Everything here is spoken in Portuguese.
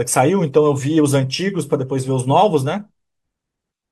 que saiu. Então eu vi os antigos para depois ver os novos, né?